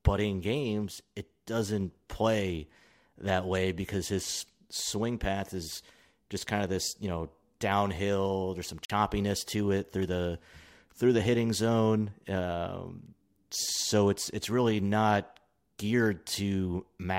But in games, it doesn't play that way because his swing path is just kind of this, you know, downhill. There's some choppiness to it through the through the hitting zone. Um, so it's it's really not geared to